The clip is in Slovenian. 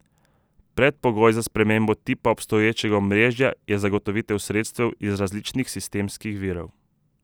Predpogoj za spremembo tipa obstoječega omrežja je zagotovitev sredstev iz različnih sistemskih virov.